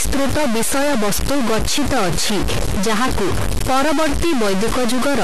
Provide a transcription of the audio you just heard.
ବିସ୍ତୃତ ବିଷୟବସ୍ତୁ ଗଚ୍ଛିତ ଅଛି, ଯାହାକୁ ପରବର୍ତ୍ତୀ ବୈଦିକଯୁଗର